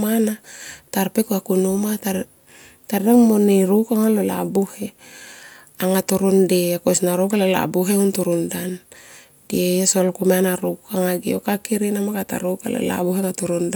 romana ta rpek va nnou ma tarireng mo nokuk alo labuhe anga toro nde ko sona rokuk alo labuhe ni toro ndan dieyo sol komia per rokuk age yo, kakere nama kata rokuk alo labuhe anga. Toro ndan.